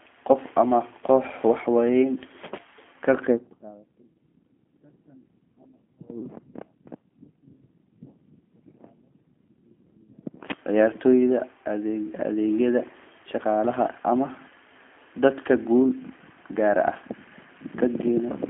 qof ama koox wax weyn ka qabatay tartan ama hawl muhiim ah. Trophies waxaa la guddoonsiiyaa cayaartoyda, ardayda, shaqaalaha, ama dadka guulo gaar ah ka gaadhay